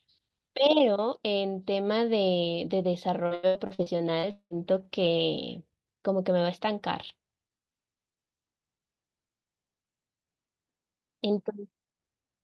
Pero en tema de, de desarrollo profesional, siento que como que me va a estancar. Entonces,